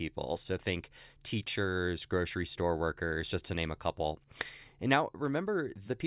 people. So think teachers, grocery store workers, just to name a couple. And now remember, the